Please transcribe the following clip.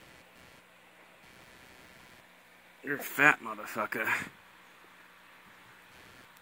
You're a fat motherfucker.